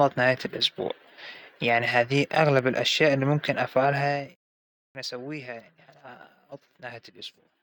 بهرجة ولا حفلة كبيرة أبداً.